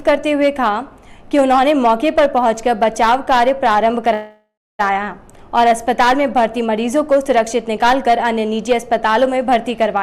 करते हुए कहा कि उन्होंने मौके पर पहुंचकर बचाव कार्य प्रारंभ कराया और अस्पताल में भर्ती मरीजों को सुरक्षित निकालकर अन्य निजी अस्पतालों में भर्ती करवाया